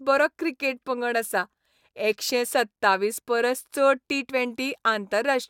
Cricket पंगड आसा. एकशे सत्तावीस परस चड टी ट्वेंटी आंतरराश्ट्रीय